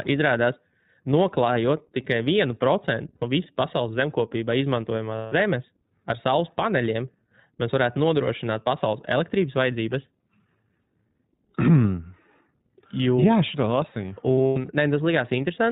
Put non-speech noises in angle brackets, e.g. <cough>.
izrādās, noklājot tikai 1% visas pasaules zemkopībā izmantojamās zemes ar saules paneļiem, mēs varētu nodrošināt pasaules elektrības vajadzības. <clears throat> Jū. Jā, šo lasīju. Un, ne, tas likās interesanti.